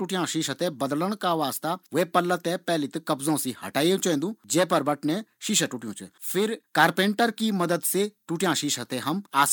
टुट्यां शीशा थें बदलण का वास्ता वै पल्ला थें पैली ता कब्जा से हटायु चैन्दु जै पर बटने शीशा टुट्यूँ च। फिर कारपेंटर की मदद से टुट्यां शीशा थें हम